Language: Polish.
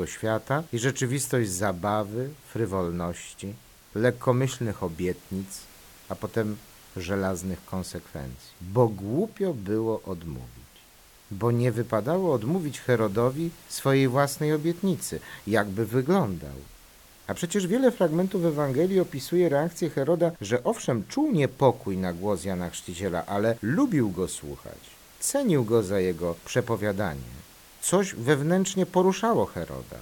świata i rzeczywistość zabawy, frywolności, lekkomyślnych obietnic, a potem żelaznych konsekwencji. Bo głupio było odmówić, bo nie wypadało odmówić Herodowi swojej własnej obietnicy, jakby wyglądał. A przecież wiele fragmentów Ewangelii opisuje reakcję Heroda, że owszem, czuł niepokój na głos Jana Chrzciciela, ale lubił go słuchać, cenił go za jego przepowiadanie. Coś wewnętrznie poruszało Heroda.